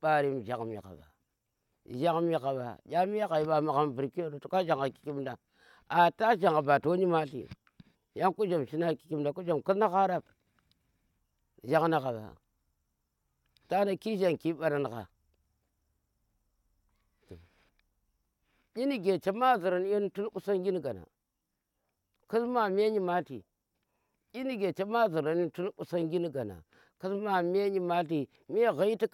mbarem, gjang mi gha ɓa, gjong mi gha mba da me xhai mbarem magham vurki yero gjong mi gha ba, a ta jhanga ba to nyimlti, yang ku gjong khis na ta rap gjong na ghoɓa, ta na ki gjang ki ɓaron gha? inige chema ziiran yanu tun qusangi ni gana khis ma me nyimalti inike chema zuran tun qusangin gana khis ma me nyimalti me xhi